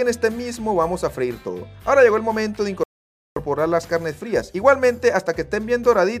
en este mismo vamos a freír todo. Ahora llegó el momento de incorporar las carnes frías, igualmente hasta que estén bien doraditas